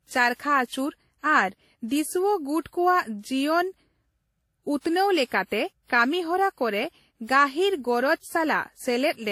ᱪᱟᱨᱠᱷᱟ ᱟᱹᱪᱩᱨ ᱟᱨ ᱫᱤᱥᱩᱣᱟᱜᱩᱴ ᱠᱚᱣᱟᱜ ᱡᱤᱭᱚᱱ ᱩᱛᱱᱟᱹᱣ ᱞᱮᱠᱟᱛᱮ ᱠᱟᱹᱢᱤᱦᱚᱨᱟ ᱠᱚᱨᱮ ᱜᱟᱹᱦᱤᱨ ᱜᱚᱨᱚᱡᱽ ᱥᱟᱞᱟᱜ ᱥᱮᱞᱮᱫ